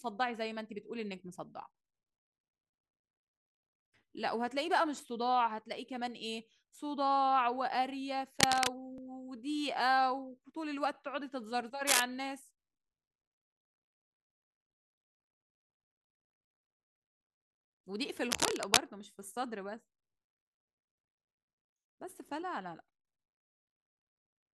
تصدعي زي ما انت بتقولي انك مصدعه لا وهتلاقيه بقى مش صداع هتلاقيه كمان ايه صداع وقريفه وضيقه وطول الوقت تقعدي تتزرزري على الناس وضيق في الخلق برضه مش في الصدر بس بس فلا لا لا